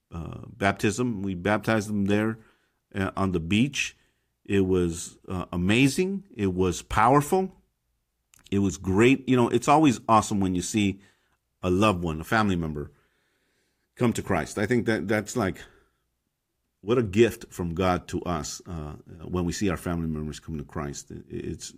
baptism. We baptized them there on the beach. It was amazing. It was powerful. It was great. You know, it's always awesome when you see a loved one, a family member, come to Christ. I think that that's like what a gift from God to us uh, uh when we see our family members come to Christ. It's